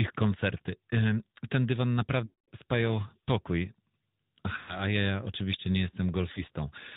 ich koncerty. Y, ten dywan naprawdę spajał pokój. Aha, a ja oczywiście nie jestem golfistą.